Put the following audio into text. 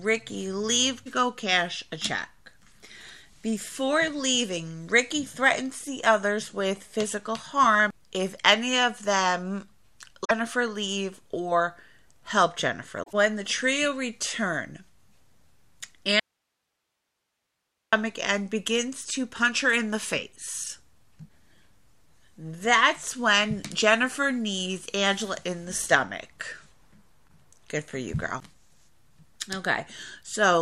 Ricky leave to go cash a check. Before leaving, Ricky threatens the others with physical harm if any of them Jennifer leave or help Jennifer When the trio return, Angela stomach and begins to punch her in the face. That's when Jennifer knees Angela in the stomach. Good for you, girl. Okay, so